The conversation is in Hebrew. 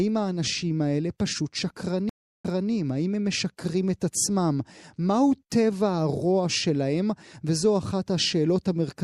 האם האנשים האלה פשוט שקרנים? האם הם משקרים את עצמם? מהו טבע הרוע שלהם? וזו אחת השאלות